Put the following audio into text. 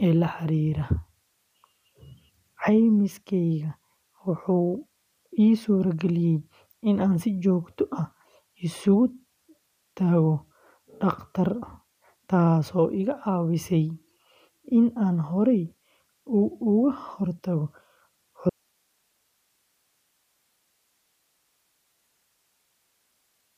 ee la xiriira. Caymiskayga wuxuu ii suura galiyay in aan si joogto ah isugu tago dhakhtar, taasoo iga caawisay in aan horay uga hortago